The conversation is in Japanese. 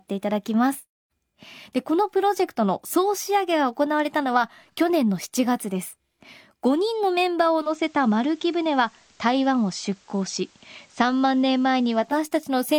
ていただきます。でこのプロジェクトの総仕上げが行われたのは去年の7月です。5人のメンバーを乗せた丸木船は台湾を出港し3万年前に私たちの先